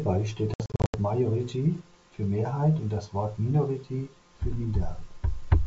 Hierbei steht das Wort "majority" für Mehrheit und das Wort "minority" für Minderheit.